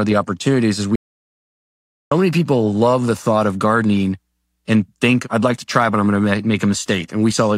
of the opportunities, is we many people love the thought of gardening and think I'd like to try, but I'm going to make a mistake. And we saw like,